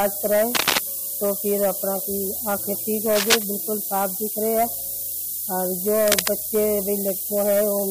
कराए तो फिर अपना की आंखें ठीक हो गई बिल्कुल साफ दिख रहे हैं और जो बच्चे भी लड़कियों हैं वो